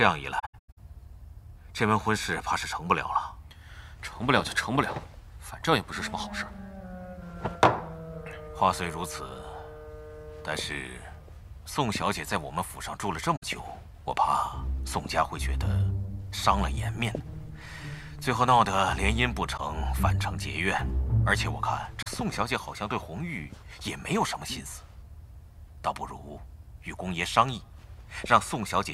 样一来，这门婚事怕是成不了了。成不了就成不了。反正也不是什么好事。话虽如此，但是宋小姐在我们府上住了这么久，我怕宋家会觉得伤了颜面，最后闹得联姻不成，反成结怨。而且我看这宋小姐好像对红玉也没有什么心思，倒不如与公爷商议，让宋小姐